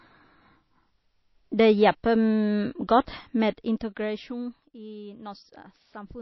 Det hjelper m godt med integrasjon i norske samfunnet.